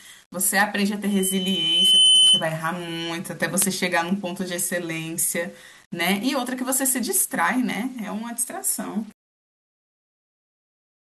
Você aprende a ter resiliência, porque você vai errar muito até você chegar num ponto de excelência, né? E outra que você se distrai, né? É uma distração.